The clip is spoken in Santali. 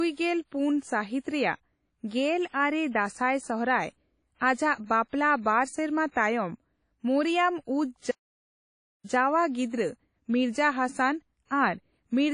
ᱜᱮᱞ ᱯᱩᱱ ᱥᱟᱹᱦᱤᱛ ᱨᱮᱭᱟᱜ ᱜᱮᱞ ᱟᱨᱮ ᱫᱟᱥᱟᱭᱼᱥᱚᱦᱨᱟᱭ, ᱟᱡᱟᱜ ᱵᱟᱯᱞᱟ ᱵᱟᱨ ᱥᱮᱨᱢᱟ ᱛᱟᱭᱚᱢ, ᱢᱚᱨᱤᱭᱚᱢᱼᱩᱡᱼᱡᱟᱢᱟᱱᱤ ᱡᱟᱣᱟ ᱜᱤᱫᱽᱨᱟᱹ ᱢᱤᱨᱡᱟ ᱦᱟᱥᱟᱱ ᱟᱨ